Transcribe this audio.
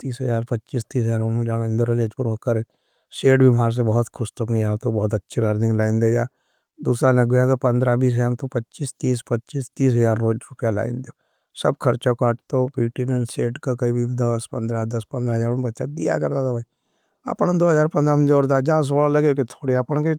तीस हजार होने जाना है। इन्दरलेज़पुरोखर सेड़ भी मारे से बहुत खुशत हैं। यहाँ तो बहुत अच्छी रार्डिंग लाइन देजा। दुसरा लग गया है तो पंद्रह, बीस हैं तो पच्चीस, तीस, पच्चीस, तीस हजार होने जाना है लाइन देजा। सब खरचकाट तो पीटिन और सेड का कई भी दस पंद्रह, दस, पंद्रह हजार बचट दिया करता था भाई। आपनें दो हजार पंद्रह में ज़वर्दा जान सोड़ा लगे के थोड़े।